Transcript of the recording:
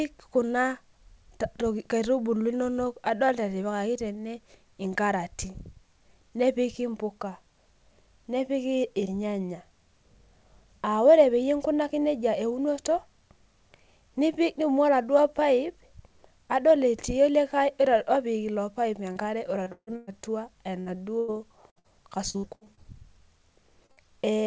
kuna kaitubulu inonok adol etipikaki tene inkaratin. Nepiki impuka. Nepiki irnyanya. Ah ore peyie inkunaki nejia eunoto, nipik nidumu aladuo paip, adol etii likae opik ilo paip enkare oitadokino atua enaduo kasuku.